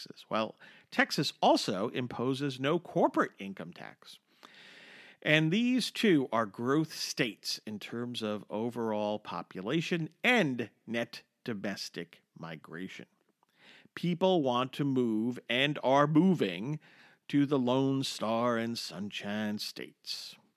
while Texas also imposes no corporate income tax. And these two are growth states in terms of overall population and net domestic migration. People want to move and are moving to the Lone Star and Sunshine States.